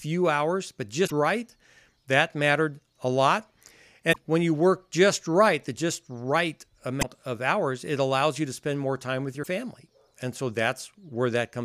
few hours, but just right, that mattered a lot. And when you work just right, the just right amount of hours, it allows you to spend more time with your family. And so that's where that comes